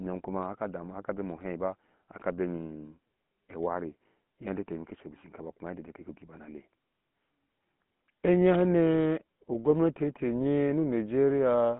ŋyomhaka damu haka bemo ohɛi ba aka bemi ewari yende ɛtɛ ŋyom ke seku shinkapa kuma uyende ɛtɛ ŋyom kɛ gui bana lɛi ɛŋye hane ugɔunati ɛtɛ ŋye nu ŋigeria